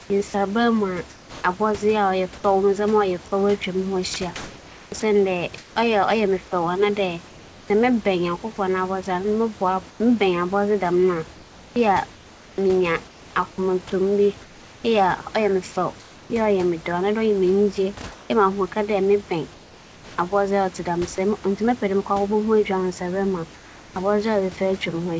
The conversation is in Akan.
abͻdze fɛfɛɛfɛw etwa moho ehyia kyɛn dɛ mobͻkͻ ahͻhobea hͻ yɛ fɛw na m'aka da hͻ anadwe fa kortsee. Siantsir nye dɛ, hͻ dze wͻbɛgye me sika na mbom bea Nyame na wͻayɛ no, obiara renngye me sika wͻ hͻ. Afei so mfonyin a mobotum etwitwa dɛ ͻyɛ nsu, mbowa, na nhyiren fɛfɛɛfɛw nyina mobotum dze ato mo